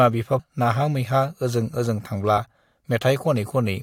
बिफाफ्रा नाहा मैहा ओजों ओजों थांब्ला मेथाय खनै खनै